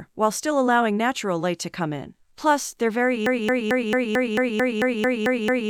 while still allowing natural light to come in. Plus, they're very easy